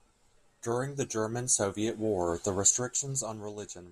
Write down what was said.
During the German-Soviet War, the restrictions on religion were